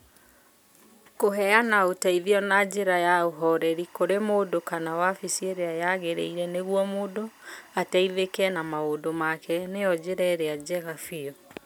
Kũheana ũteithio na njĩra ya ũhooreri kũrĩ mũndũ kana wabici ĩrĩa yagĩrĩire nĩguo mũndũ ateithĩke na maũndũ make, nĩyo njĩra ĩrĩa njega biũ.